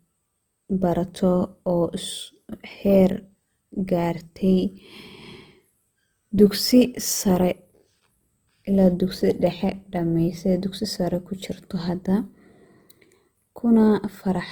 barato oo heer gaartay duksi sare illaa duksi dhexe dhamaysay duksi sare ku chirto hada, kuna